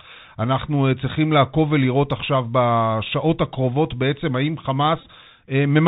אנחנו אה, צריכים לעקוב ולראות עכשיו בשעות הקרובות בעצם האם חמאס... אה,